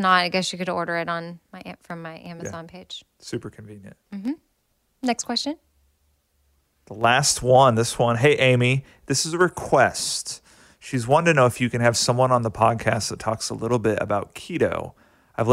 not, I guess you could order it on my from my Amazon yeah. page. Super convenient. Mm-hmm. Next question. The last one. This one. Hey, Amy. This is a request. She's wanted to know if you can have someone on the podcast that talks a little bit about keto. I've